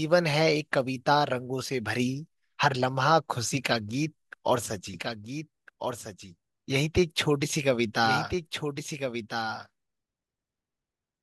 जीवन है एक कविता रंगों से भरी हर लम्हा खुशी का गीत और सजी यही थी एक छोटी सी कविता